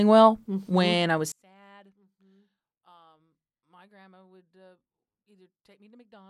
well, mm-hmm. when I was sad. Mm-hmm. Um, my grandma would uh, either take me to McDonald's